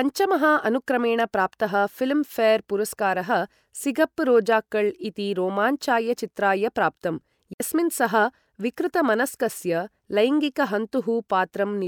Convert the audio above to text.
पञ्चमः अनुक्रमेण प्राप्तः फिल्म् फेर् पुरस्कारः सिगप्प् रोजाक्कळ् इति रोमाञ्चाय चित्राय प्राप्तं, यस्मिन् सः विकृतमनस्कस्य लैङ्गिकहन्तुः पात्रं